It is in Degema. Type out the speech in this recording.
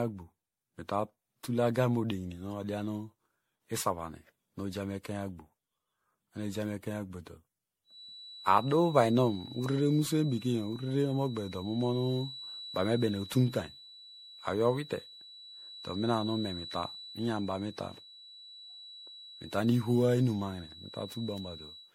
mitatul agame odegineyenu odian isavahine mojanu ekeny agbo mejame ekenyagbo do aduvayno ureren mu uswenyn bekenye ureren omogberdo mumonu banumebene utuntary awoyeowite do minanu memita miyanbonita mitan ivowa inumanhine ta tulbanubado